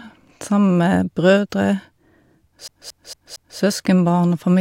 Sammen med brødre, søskenbarn og